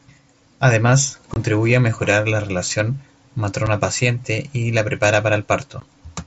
Además, contribuye a mejorar la relación matrona-paciente y la prepara para el parto.